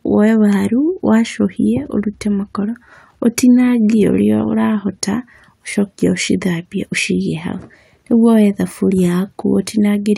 woe waru wacũhie ũrute makoro, ũtinangie ũrĩa ũrahota, ũcoke ũcithambie ũciige hau. Rĩu woe thaburia yaku ũtinangĩrie